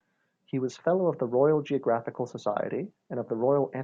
He was fellow of the Royal Geographical Society and of the Royal